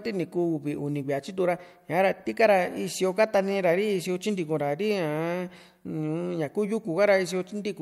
ti ni kuu uvi uni kuía tyitu ra ña´ra tika ra í´sio katani ra ri í´sio tyintikura ri ña nmña kuu yuku ka ra isio ntiku